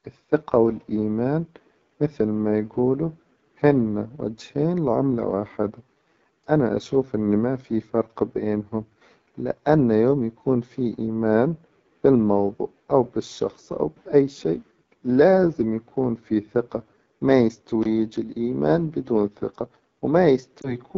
الثقة والإيمان مثل ما يقولوا هن وجهين لعملة واحدة، أنا أشوف إن ما في فرق بينهم، لأن يوم يكون في إيمان بالموظوع أو بالشخص أو بأي شيء لازم يكون في ثقة، ما يستوي يجي الإيمان بدون ثقة، وما يستوي يكون